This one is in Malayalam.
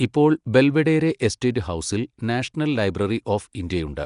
ഇപ്പോൾ, ബെൽവെഡെരെ എസ്റ്റേറ്റ് ഹൌസിൽ നാഷണൽ ലൈബ്രറി ഓഫ് ഇന്ത്യ ഉണ്ട്.